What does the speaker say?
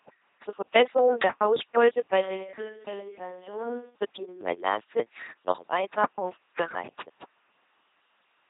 Zur Verbesserung der Ausbeute bei der Kristallisation wird die Melasse noch weiter aufbereitet.